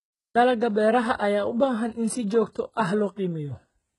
Dalagga beeraha ayaa u baahan in si joogto ah loo qiimeeyo.